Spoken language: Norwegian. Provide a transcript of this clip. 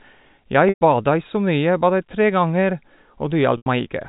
Jeg ba deg så mye, ba deg tre ganger, og du hjalp meg ikke.